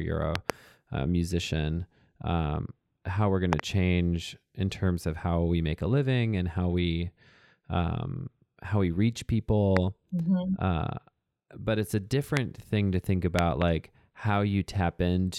you're a, a musician um, how we're going to change in terms of how we make a living and how we um, how we reach people mm-hmm. uh, but it's a different thing to think about like how you tap